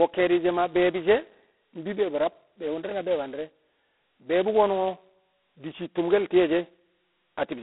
bo̱ ke̱e̱di̱ she̱ ma, be̱e̱bi̱ she̱ mbi be̱e̱bi̱ rab bee wu̱ndi̱re̱ na bee bandi̱re̱ be̱e̱bi̱ ko̱nu̱n di̱ shii tu̱mke̱l tịye̱ shiye e a ti̱bshe̱